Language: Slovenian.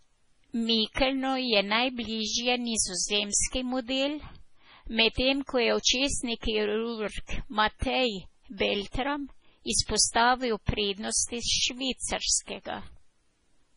Mikelnu je najbližje nizozemski model, medtem ko je očesni kirurg Matej Beltram izpostavil prednosti švicarskega.